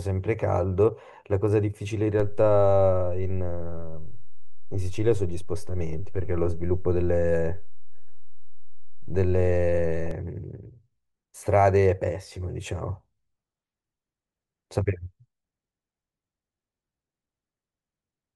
sempre caldo, la cosa difficile in realtà in, eh, in Sicilia sono gli spostamenti, perché lo sviluppo delle, delle mm, strade è pessimo, diciamo. Sapete.